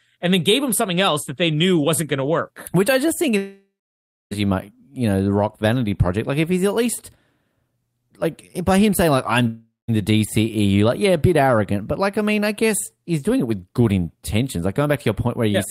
and then gave him something else that they knew wasn't going to work. Which I just think, as you might, you know, the Rock Vanity Project, like if he's at least like by him saying like I'm the DCEU, like yeah, a bit arrogant, but like I mean, I guess he's doing it with good intentions. Like going back to your point where you yeah, said